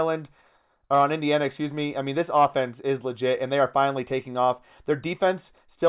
Maryland. Or on Indiana, excuse me. I mean, this offense is legit, and they are finally taking off. Their defense still